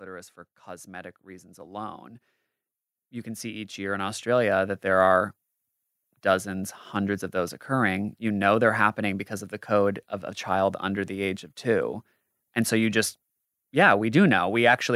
clitoris for cosmetic reasons alone, you can see each year in Australia that there are dozens, hundreds of those occurring. You know they're happening because of the code of a child under the age of two. And so you just yeah, we do know. We actually,